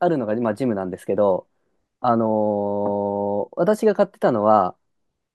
あるのが、まあ、ジムなんですけど、あのー私が買ってたのは、